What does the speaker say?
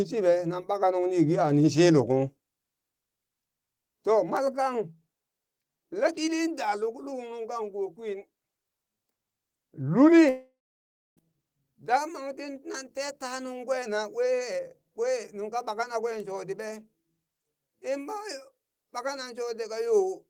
yinshiɓe nan ɓaka nuŋ ni ge an she lukung, to mal kang la ɗili da luk nunkangko kwin luli damang tin nan te ta nungkwe nan kwe kwe nungka ɓakana kwe shoti ɓe, in ma ɓakana shoti ka yo,